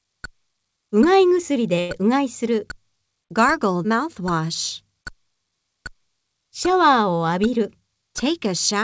うがい薬でうがいする。gargle mouthwash シャワーを浴びる。take a